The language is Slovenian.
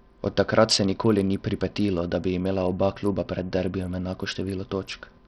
Od takrat se nikoli ni pripetilo, da bi imela oba kluba pred derbijem enako število točk.